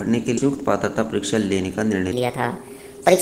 भरने के संयुक्त पात्रता परीक्षा लेने का निर्णय लिया था परीक्षा